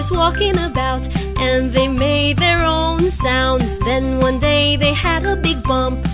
walking about and they made their own sounds. Then one day they had a big bump.